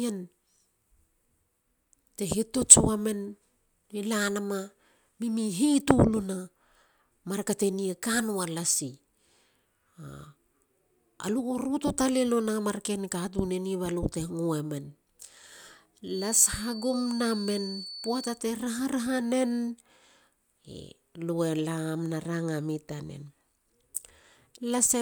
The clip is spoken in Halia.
te hitota wamen e lanama bemi hitulina. markateni e kanualasi. alugo ruto taleya marken katun eni balute nguemen. las ha gum namen poata te raharahanen lue lam na rangami tanen. lase